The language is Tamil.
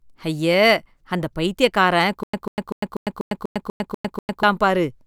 ஐயே, அந்த பைத்தியக்காரன் இருக்கான் பாரு.